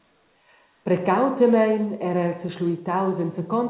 Precautamein era el seschluitaus enzacontas